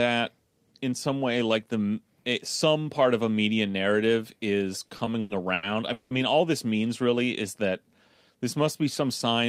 that in some way, like the it, eh, some part of a media narrative is coming around. I mean, all this means really is that this must be some sign